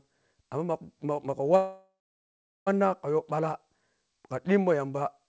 amma ma khuwanna khayho gbwalle khara dhimmo yamba